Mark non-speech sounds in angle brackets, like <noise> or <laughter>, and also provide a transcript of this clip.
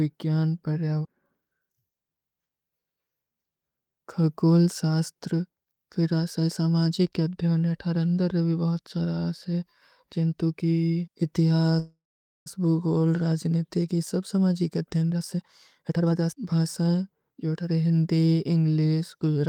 ଵିକ୍ଯାନ <hesitation> ପଢିଯାଵ ଖଲକୋଲ ସାସ୍ତ୍ର। ଫିର ରାସାଯ ସମାଜୀ କେ ଦ୍ଭିଯୋଂ, ଇତାର ଅଂଦର ଭୀ ବହୁତ ସବ ରହତା ହୈ, ଜିଂଟୁ କୀ ଇତିହାସ, ବୁଗୋଲ, ରାଜନିତ୍ତେ କୀ ସବ ସମାଜୀ କେ ଦ୍ଭିଯୋଂ ରହା ହୈ, ହୈ ଥାରଵାଦାସ ଭାସ, ଯୋଥାର ହିଂଦୀ, ଇଂଗ୍ଲେସ,